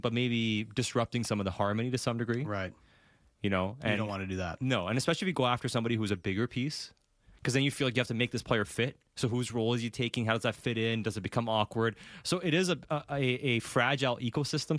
but maybe disrupting some of the harmony to some degree. Right. You know, and you don't want to do that. No, and especially if you go after somebody who's a bigger piece, because then you feel like you have to make this player fit. So whose role is he taking? How does that fit in? Does it become awkward? So it is a a, a fragile ecosystem